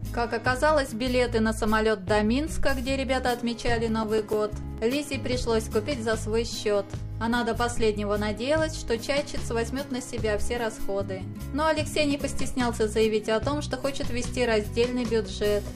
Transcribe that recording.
Как оказалось, билеты на самолет до Минска, где ребята отмечали Новый год, Лизе пришлось купить за свой счет. Она до последнего надеялась, что Чайчиц возьмет на себя все расходы. Но Алексей не постеснялся заявить о том, что хочет вести раздельный бюджет.